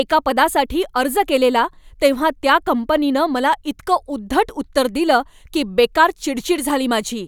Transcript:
एका पदासाठी अर्ज केलेला तेव्हा त्या कंपनीनं मला इतकं उद्धट उत्तर दिलं की बेकार चिडचिड झाली माझी.